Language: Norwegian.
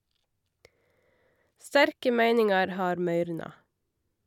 Sterke meiningar har møyrna.